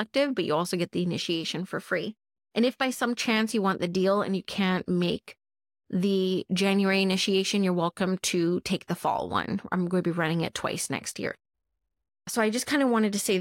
collective, but you also get the initiation for free. And if by some chance you want the deal and you can't make the January initiation, you're welcome to take the fall one. I'm going to be running it twice next year. So I just kind of wanted to say